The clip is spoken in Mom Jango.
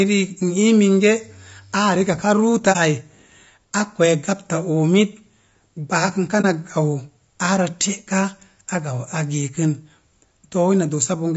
riik n ii núnge aá á rillak a ruutə ai, a kwee gapta oomit, gbakənka na gau aarə te ka, a gau a geekən. Do̱o̱wi na doosa bonge